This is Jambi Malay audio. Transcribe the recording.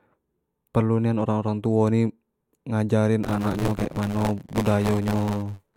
perlu nian orang orang tu ni ngajarin anak nyo kek mano budayo nyo,